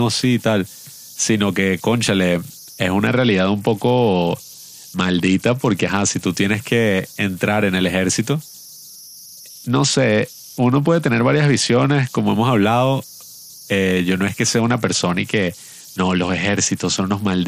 no, sí, tal, sino que, conchale, es una realidad un poco maldita porque, ajá, si tú tienes que entrar en el ejército, no sé, uno puede tener varias visiones, como hemos hablado, eh, yo no es que sea una persona y que, no, los ejércitos son unos